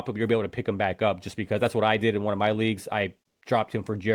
him, you'll be able to pick him back up just because that's what I did in one of my leagues. I dropped him for Jared